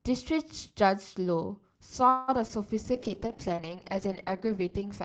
district Judge Low saw the sophisticated planning as an aggravating